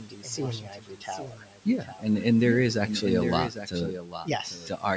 in Washington, D.C., in the ivory tower. Yeah, and, and there is actually a lot to, yes. to